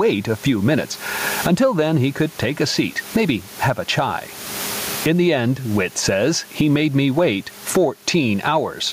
wait a few minutes. Until then, he could take a seat, maybe have a chai. In the end, Witt says, he made me wait 14 hours.